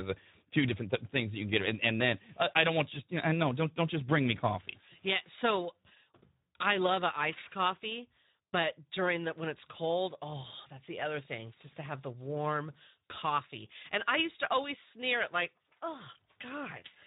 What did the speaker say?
there's a few different th- things that you can get. And and then uh, I don't want just you know, no don't don't just bring me coffee. Yeah. So I love a iced coffee, but during the when it's cold, oh that's the other thing. Just to have the warm coffee. And I used to always sneer at like oh God,